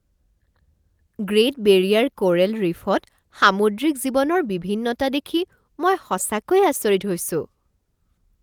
Great Barrier coral ৰীফত সামুদ্ৰিক জীৱনৰ বিভিন্নতা দেখি মই সঁচাকৈয়ে আচৰিত হৈছোঁ।